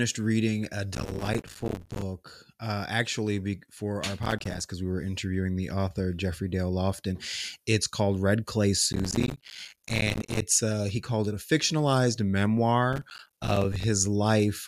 finished reading a delightful book, uh, actually, be- for our podcast because we were interviewing the author Jeffrey Dale Lofton. It's called Red Clay Suzie, and it's uh, he called it a fictionalized memoir of his life